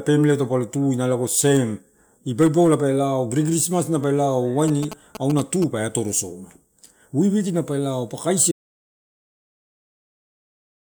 pamiliai taupalo tuina lago saiu, ibao, ibaola pe lao kris, krismasna pe lao waini auna tuu pe atoro soma wi, wikina pe lao etau nanato